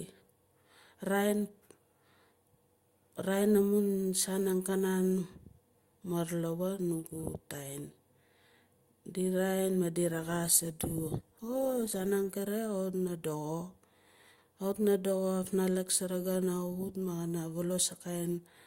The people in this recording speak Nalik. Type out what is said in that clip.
raa- in amun saan angkanan murlawa nugu tain di raa- in maah di rexas adu ooh amun saan angkere kawit naah doxo mah kawit na doxo afnalak surugu kana wut maah kana walos a